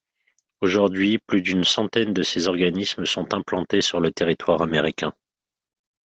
Aujourd’hui, plus d’une centaine de ces organismes sont implantés sur le territoire américain.